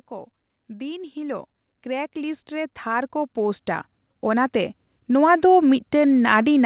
ᱠᱚ ᱫᱤᱱ ᱦᱤᱞᱟᱹᱜ ᱠᱨᱮᱜᱞᱤᱥᱴ ᱨᱮ ᱛᱷᱟᱨ ᱠᱚ ᱯᱳᱥᱴᱼᱟ, ᱚᱱᱟᱛᱮ ᱱᱚᱣᱟ ᱫᱚ ᱢᱤᱫᱴᱟᱝ ᱟᱹᱰᱤ